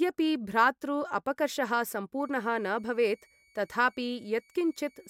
यद्यपि भ्रातृ अपकर्षः सम्पूर्णः न भवेत्, तथापि यत्किञ्चित्